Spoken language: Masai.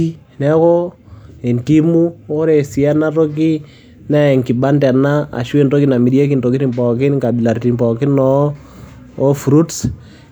neeku endimu. Ore sii ena toki nee enkibanda ena ashu entoki namirieki intokitin pookin inkabilaritin poookin oo oo fruits.